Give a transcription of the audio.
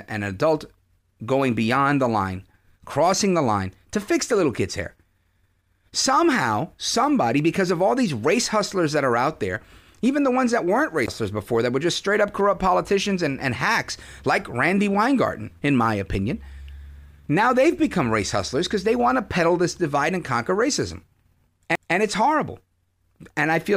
a, an adult going beyond the line, crossing the line to fix the little kid's hair. Somehow, somebody, because of all these race hustlers that are out there, even the ones that weren't race hustlers before, that were just straight up corrupt politicians and, and hacks, like Randi Weingarten, in my opinion, now they've become race hustlers because they want to peddle this divide and conquer racism. And it's horrible and I feel